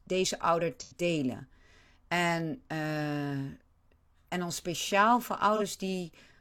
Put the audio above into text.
deze ouder delen. En, eh, en dan speciaal voor ouders die